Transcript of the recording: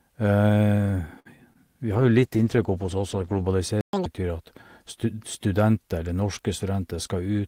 Vi har jo litt inntrykk oppe hos oss, og, at globalisering betyr at stud studenter eller norske studenter skal ut